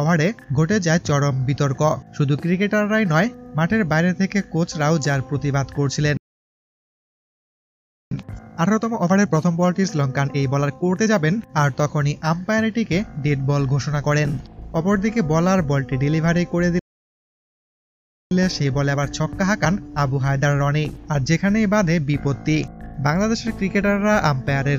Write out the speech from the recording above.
ওভারে ঘটে যায় চরম বিতর্ক শুধু ক্রিকেটাররাই নয় মাঠের বাইরে থেকে কোচরাও যার প্রতিবাদ করছিলেন আঠারোতম ওভারের প্রথম বলটি শ্রীলঙ্কান এই বলার করতে যাবেন আর তখনই আম্পায়ার এটিকে ডেড বল ঘোষণা করেন অপরদিকে বলার বলটি ডেলিভারি করে দিলে সেই বলে আবার ছক্কা হাঁকান আবু হায়দার রনে আর যেখানেই বাঁধে বিপত্তি বাংলাদেশের ক্রিকেটাররা আম্পায়ারের